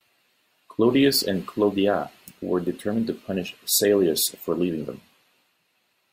Clodius and Clodia were determined to punish Caelius for leaving them.